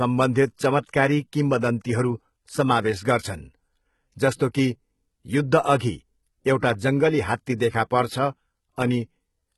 सम्बन्धित चमत्कारी किम्वदन्तीहरू समावेश गर्छन्, जस्तो कि युद्धअघि एउटा जङ्गली हात्ती देखा पर्छ अनि